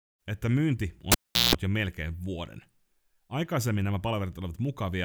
että myynti on jo melkein vuoden. Aikaisemmin nämä palaverit olivat mukavia,